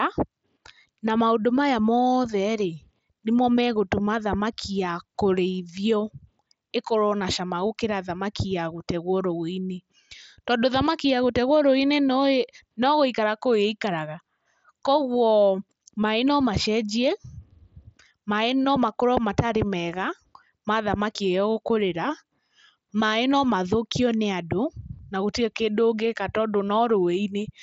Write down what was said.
na maũndũ maya mothe rĩ nĩmo magũtũma thamaki ya kũrĩithio ĩkorwo na cama gũkĩra thamaki ya gũtegwo rũĩ-inĩ. Tondũ thamaki ya gũtegwo rũĩ-inĩ no gũikara ĩikaraga kũu koguo maaĩ nomacenjie maaĩ no makorwo matarĩ mega ma thamaki ĩyo gũkũrĩra. Maaĩ no mathũkio nĩ andũ na gũtirĩ kĩndũ ũngĩka tondũ no rũĩ-inĩ.